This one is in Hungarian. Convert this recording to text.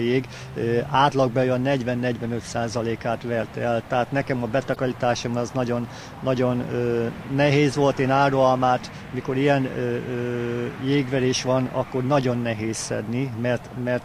jég. Ö, átlagban olyan 40-45 százalékát vert el, tehát nekem a betakarításom az nagyon, nagyon ö, nehéz volt. Én áróalmát, mikor ilyen ö, ö, jégverés van, akkor nagyon nehéz szedni, mert, mert